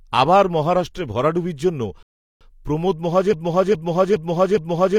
আবার মহারাষ্ট্রে ভরাডুবির জন্য, প্রমোদ মহাজনকেও,